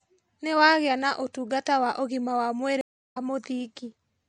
Nĩwagĩa na ũtungata wa ũgima wa mwĩrĩ mũthingi